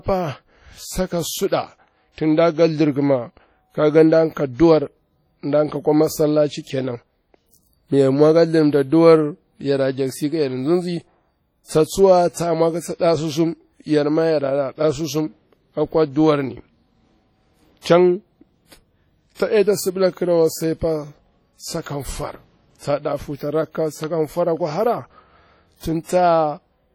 apa saka suɗa, tin nda kika thlirkima, kaga nda ka duwur nɗa ka akwa massallaci ƙenan, mi yar mwa ka thlirimta duwar yara mwar kayar nzinzi tsa tsuwa tsa mwa kata ɗa susum, yarma yara ra ɗa susum a kwa duwarni chan tsaɗeta sibila kirawa sa'apa saka fwar tsa ɗa huta rakka, saka fwar akwa hara tsa